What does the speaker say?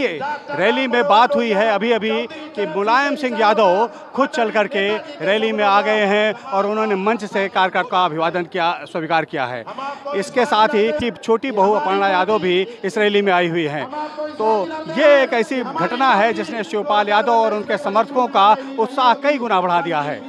rally में बात हुई है अभी अभी कि मुलायम सिंह यादव खुद चल करके रैली में आ गए हैं और उन्होंने मंच से कार्यकर्ताओं का अभिवादन किया स्वीकार किया है इसके साथ ही उनकी छोटी बहू अपर्णा यादव भी इस रैली में आई हुई हैं तो ये एक ऐसी घटना है जिसने शिवपाल यादव और उनके समर्थकों का उत्साह कई गुना बढ़ा दिया है